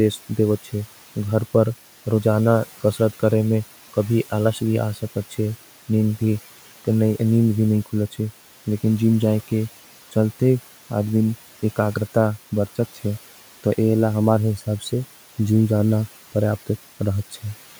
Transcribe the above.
देवते हैं गर पर रोजाना। कस्रत करें में कभी आलश भी आ सकते हैं नींद भी नहीं। खुलते हैं लेकिन जीम जाने के चलते आद्विन एकागरता बर्चत। हैं तो येला हमारे हिसाबसे जीम जाना पराप्त रहते हैं।